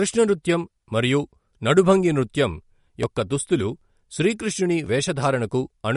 కృష్ణ నృత్యం మరియు నడుభంగి నృత్యం యొక్క దుస్తులు, శ్రీకృష్ణుని వేషధారణకు